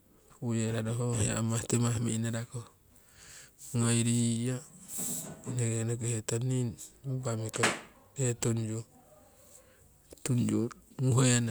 pu'yeraro ho hiya amah timah mi'naraku ngoiriyo eneke ko nokihetong nii impa mikong ree tunyu muhenong,